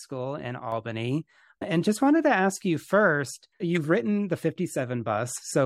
school in Albany. And just wanted to ask you first you've written the 57 bus, so